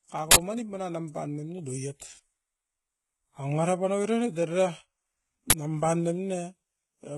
kakau manit mana nampa meni doiat. Aungara pan oiran ait era ra namban nem ne, era